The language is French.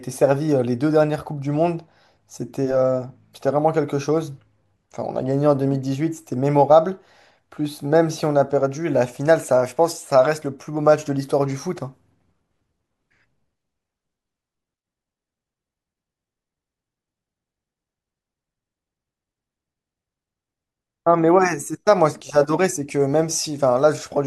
été servi euh, les deux dernières Coupes du Monde. C'était euh, c'était vraiment quelque chose. Enfin, on a gagné en 2018, c'était mémorable. Plus, même si on a perdu, la finale, ça, je pense, que ça reste le plus beau match de l'histoire du foot. hein. Ah mais ouais, c'est ça, moi, ce que j'adorais, c'est que même si, enfin, là, je prends du